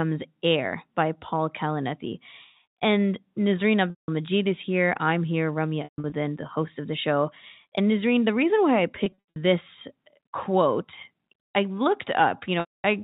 Air by Paul Kalanithi. And Nizreen Abdelmajid is here. I'm here, Ramya Amuddin, the host of the show. And Nizreen, the reason why I picked this quote I looked up, you know, I,